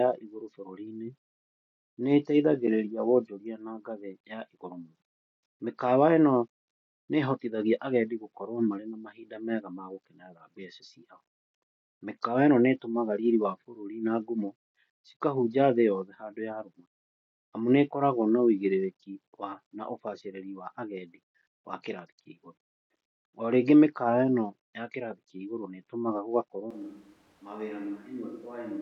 ya igũrũ bũrũri-inĩ, nĩ ĩteithagĩrĩragia wonjoria na ngathĩ ya igũrũ mũno. Mĩkawa ĩno nĩ ĩhotithagia agendi gũkorwo marĩ na mahinda mega magũkenerera mbeca ciao. Mĩkawa ĩno nĩ ĩtũmaga riri wa bũrũri na ngumo cikahunja thĩ yothe handũ ya rũma amu nĩ ĩkoragwo na wĩigĩrĩrĩki wa na ũbacĩrĩri wa agendi wa kĩrathi kĩa igũrũ mũno. Orĩngĩ mĩkawa ĩno ya kĩrahi kĩa igũrũ nĩ ĩtũmaga gũgakorwo na mawĩra ma ĩmwe kwa ĩmwe